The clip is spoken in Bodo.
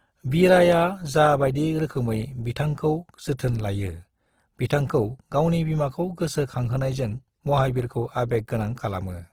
विराया जा बायदि रोखोमै बिथांखौ जोथोन लायो, बिथांखौ गावनि बिमाखौ गोसो खांहोनायजों महाबीरखौ आबेग गोनां खालामो।